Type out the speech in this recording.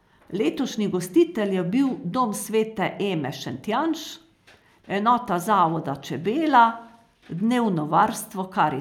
Letošnji gostitelj je bil dom svete Eme Šentjanž, enota zavoda Čebela, dnevno varstvo